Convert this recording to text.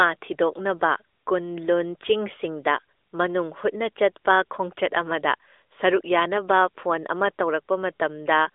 ꯑꯃ ꯊꯤꯗꯣꯛꯅꯕ ꯀꯨꯟ ꯂꯨꯟ ꯆꯤꯡꯁꯤꯡꯗ ꯃꯅꯨꯡ ꯍꯨꯠꯅ ꯆꯠꯄ ꯈꯣꯡꯆꯠ ꯑꯃꯗ ꯁꯔꯨꯛ ꯌꯥꯅꯕ ꯐꯣꯟ ꯑꯃ ꯇꯧꯔꯛꯄ ꯃꯇꯝꯗ